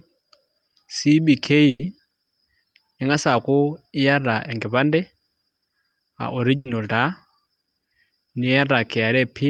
cbk ning'asa aaku iata enkipande original taa niata kra pin